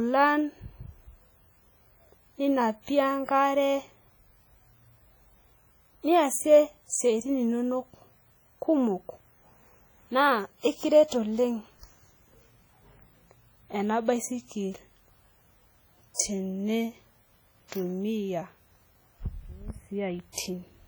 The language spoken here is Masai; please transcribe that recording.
ilolan, ninapie enkare, niyasie isiaitin inonok kumok naa ekiret oleng ena baisikil tenitumiya too siaitin